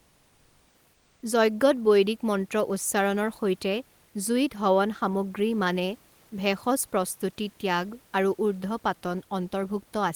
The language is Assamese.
যজ্ঞত বৈদিক মন্ত্ৰ উচ্চাৰণৰ সৈতে জুইত হৱন সামগ্ৰী মানে ভেষজ প্ৰস্তুতি ত্যাগ আৰু ঊৰ্ধ্বপাতন অন্তৰ্ভূক্ত